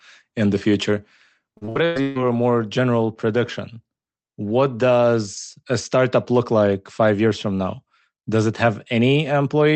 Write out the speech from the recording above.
in the future. What is your more general prediction? What does a startup look like five years from now? Does it have any employees